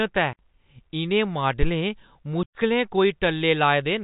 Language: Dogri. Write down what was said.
ऐ! इʼनें माडलें मुश्कलें कोई टल्ले लाए दे